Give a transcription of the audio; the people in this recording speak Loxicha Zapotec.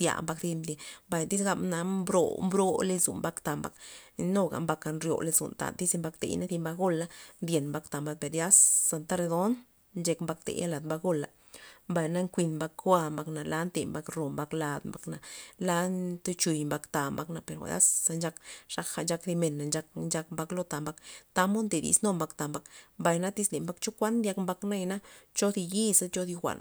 mbak zi li, mbay tyz gabmen na mbro- mbro lozo mbak ta mbak nuga mbakna nryo lozon tan tyz thi mbak tey o zi mbak gola ndyen mbak ta mbak per zyaza anta redont nchek mbak tey lad mbak gola', mbay na nkuin mbak koa' mbakna mbay na la nke mbak ro mbak lad mbak na la ntochuy mbak ta mbay na per jwa'naza ze nchak xaja ncha zi mena nchak mbak lo ta mbak, tamod ndo disnuma mbak ta mbak, mbay na tyz le mbak chokuan ndyak mbak naya'na cho zi yisa, cho zi jwa'na